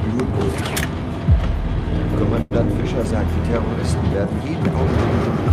Blut, Kommandant Fischer sagt, die Terroristen werden jeden Augenblick mit dem